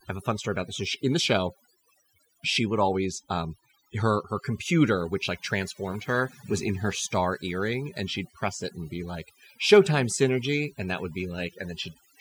I have a fun story about this. So she, in the show, she would always um, her her computer, which like transformed her, was mm. in her star earring, and she'd press it and be like Showtime Synergy, and that would be like, and then she'd